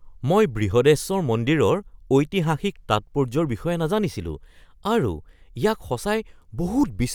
মই বৃহদেশ্বৰ মন্দিৰৰ ঐতিহাসিক তাৎপৰ্য্যৰ বিষয়ে নাজানিছিলোঁ আৰু ইয়াক সঁচাই বহুত